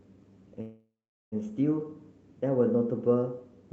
and still there were notable